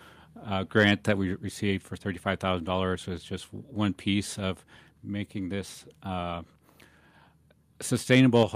Uh, grant that we received for thirty-five thousand dollars was just one piece of making this uh, sustainable,